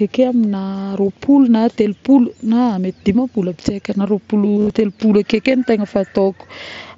akeke amina roapolo na telopolo na mety dimampolo na telopolo akeke no tegna fatôko ˂noise˃